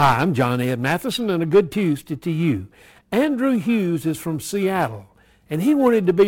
Hi, I'm John Ed Mathison, and a good Tuesday to you. Andrew Hughes is from Seattle, and he wanted to be